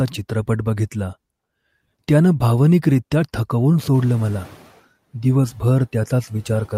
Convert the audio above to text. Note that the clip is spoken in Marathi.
चित्रपट बघितला, त्यानं भावनिकरित्या थकवून सोडलं मला. दिवसभर त्याचाच विचार